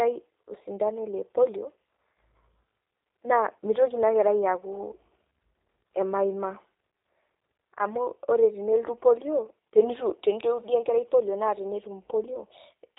osindano le polio naa meitoki inakerai aaku e maima amu ore tenelotu polio ore teneitu eeudi enkerai naa keibung polio naa